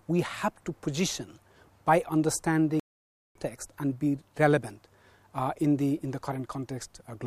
we have to position by understanding context and be relevant uh, in, the, in the current context uh,